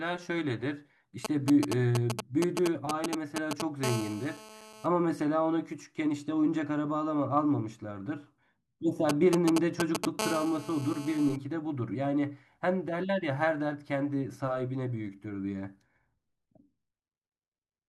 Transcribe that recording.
şöyledir. İşte bü- e, büyüdüğü aile mesela çok zengindir. Ama mesela ona küçükken işte oyuncak araba alama, almamışlardır. Mesela birinin de çocukluk travması odur, birininki de budur. Yani hem derler ya her dert kendi sahibine büyüktür diye.